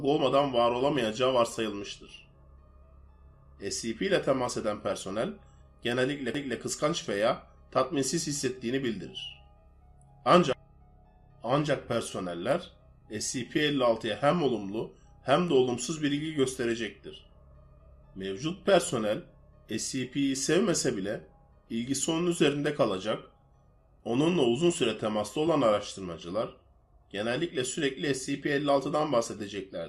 olmadan var olamayacağı varsayılmıştır. SCP ile temas eden personel genellikle kıskanç veya tatminsiz hissettiğini bildirir. Ancak ancak personeller SCP-56'ya hem olumlu hem de olumsuz bir ilgi gösterecektir. Mevcut personel SCP'yi sevmese bile ilgisi onun üzerinde kalacak, onunla uzun süre temasta olan araştırmacılar genellikle sürekli SCP-56'dan bahsedeceklerdir.